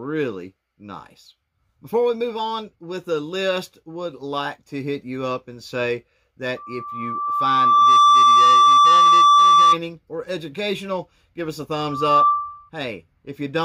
really nice. Before we move on with the list, would like to hit you up and say that if you find this video informative, entertaining, or educational, give us a thumbs up. Hey, if you